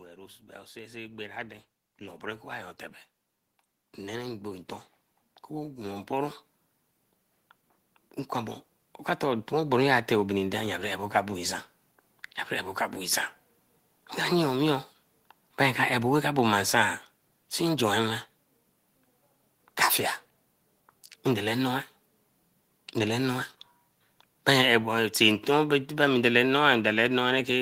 tora sese bera-aden loboro yon atebe. Re gbo nton ekoh mporon. Ogbonrun ka teh obininde raka bue nsan abo abo ka bue nsan nayo owiyen bi ka abo raka bue nsan, si juenwe ka fie, ndole-noi ndole noi till nton ami dole noi rake